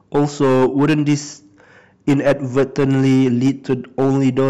also wouldn't this inadvertently lead to only those